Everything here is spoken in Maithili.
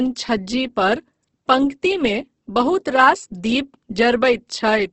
छज्जी पर पङ्क्तिमे बहुत रास दीप जरबैत छथि।